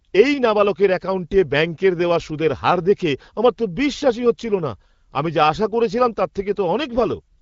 এই নাবালকের অ্যাকাউন্টে ব্যাঙ্কের দেওয়া সুদের হার দেখে আমার তো বিশ্বাসই হচ্ছিল না! আমি যা আশা করেছিলাম তার থেকে তো অনেক ভালো!